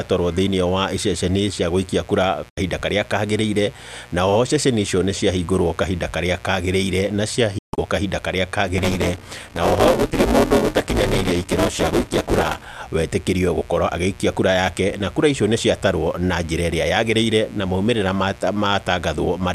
ciatwarwo thĩiniĩ wa iceceni cia gũikia kura kahinda karĩa kagĩrĩire. Na oho ceceni icio nĩ ciahingũrwo kahinda karĩa kagĩrĩire, na ciahingwo kahinda karĩa kagĩrĩire. Na oho gũtirĩ mũndũ ũtakinyanĩirie ikĩro cia gũikia kura wetĩkĩrio gũkorwo agĩikia kura yake. Na kura icio nĩ ciatarwo na njĩra ĩrĩa yagĩrĩire, na maumĩrĩra matagathwo